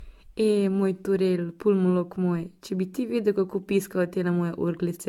E, moj Turel, pulmolog moj, če bi ti vedel, kako piskajo tele moje orglice.